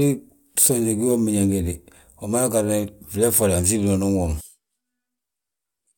gsoonj giwomin biñaŋ ge dé, umada ggardena fleey ffoda fnsibili ma unan gwom.